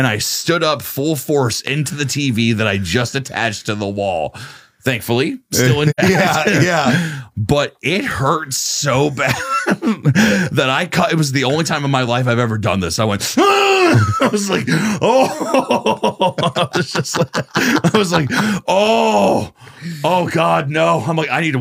I stood up full force into the TV that I just attached to the wall thankfully still intact. yeah, yeah. but it hurt so bad that I cut. It was the only time in my life I've ever done this. I went. Ah! I was like, oh, I was just like, I was like, oh, oh God, no. I'm like, I need to